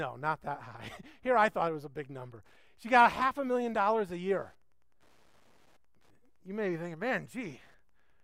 no, not that high. Here I thought it was a big number. She got a half a million dollars a year. You may be thinking, man, gee,